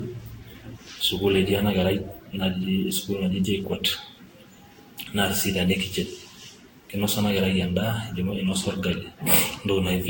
sukuul etii ena kerai sukuul naji JKUAT naa risit ena e kitchen kinosa ena kerai endaa inosa orgali wentoki naji